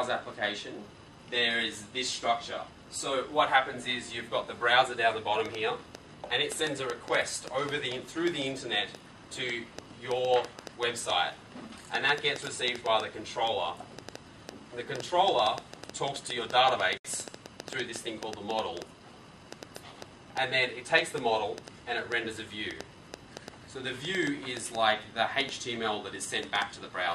application, there is this structure. So what happens is you've got the browser down the bottom here, and it sends a request over the, through the internet to your website. And that gets received by the controller. The controller talks to your database through this thing called the model. And then it takes the model and it renders a view. So the view is like the HTML that is sent back to the browser.